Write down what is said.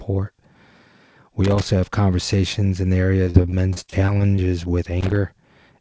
support. We also have conversations in the areas of men's challenges with anger